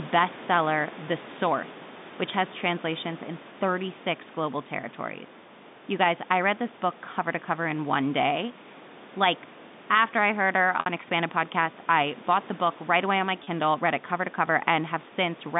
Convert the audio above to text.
bestseller, The Source, which has translations in 36 global territories. You guys, I read this book cover to cover in one day. Like, after I heard her on Expanded Podcast, I bought the book right away on my Kindle, read it cover to cover, and have since